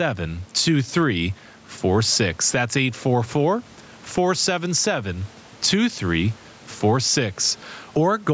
2346. That's 844 477 2346 or go